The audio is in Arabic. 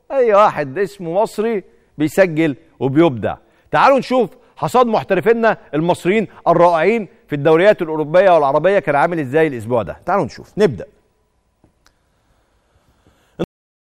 اي واحد اسمه مصري بيسجل وبيبدع تعالوا نشوف حصاد محترفينا المصريين الرائعين في الدوريات الاوروبيه والعربيه كان عامل ازاي الاسبوع ده تعالوا نشوف نبدا النهارده